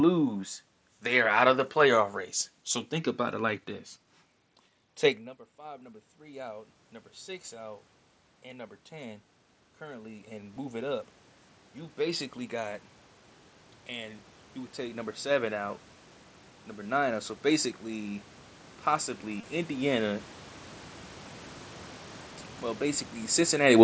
lose, they are out of the playoff race. So think about it like this. Take number five, number three out, number six out, and number 10 currently and move it up. You basically got, and you would take number seven out, number nine out. So basically, possibly Indiana. Well, basically, Cincinnati will